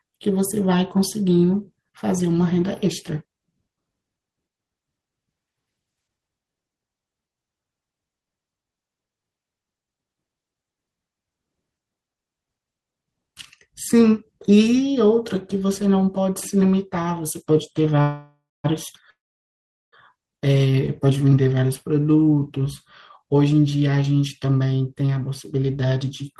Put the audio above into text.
que você vai conseguindo fazer uma renda extra. Sim, e outra que você não pode se limitar, você pode ter vários é, pode vender vários produtos. Hoje em dia a gente também tem a possibilidade de